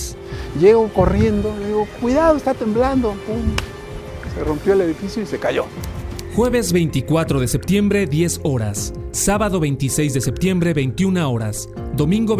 Llego corriendo, le digo, cuidado, está temblando. Se rompió el edificio y se cayó. Jueves 24 de septiembre, 10 horas. Sábado 26 de septiembre, 21 horas domingo